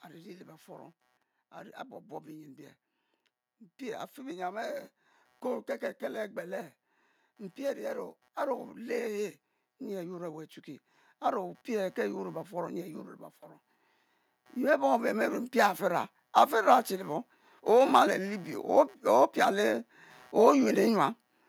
a'ri'ri le, be'fuorong a'buo-buob be nyen bie, mpie a'fe be-nyuam eh ko'oi ke'ke'ke e'he gbe'le mpie a'ri o'le e'he, nyi a'yuor e'we a'chuki, a're o'pie e'he ke’ a'yuor le be'fuorong nyi a'your e'we a'chuki, ye bom e'’ be'be'me be'rue tche mpie e'ha a'fe ra, a'fe ra tche le'bong? o’ ma le’ libie,